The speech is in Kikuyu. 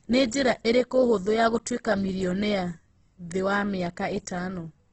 nĩ njĩra ĩrĩkũ hũthu ya gũtuika mirionea thĩ wa mĩaka ĩtano